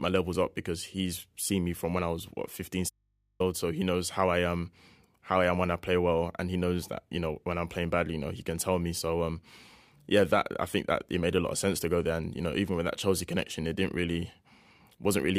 my levels up because he's seen me from when I was what 15, old. So he knows how I am, how I am when I play well, and he knows that you know when I'm playing badly, you know, he can tell me. So. um yeah, that I think that it made a lot of sense to go there, and you know, even with that Chelsea connection, it didn't really wasn't really